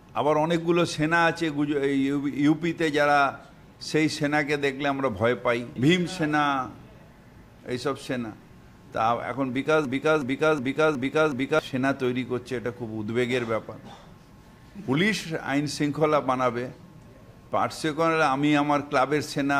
আবার অনেকগুলো সেনা আছে ইউপিতে যারা সেই সেনাকে দেখলে আমরা ভয় পাই ভীম সেনা এইসব সেনা তা এখন বিকাশ সেনা তৈরি করছে এটা খুব উদ্বেগের ব্যাপার পুলিশ আইন শৃঙ্খলা বানাবে পার্শ্বকর আমি আমার ক্লাবের সেনা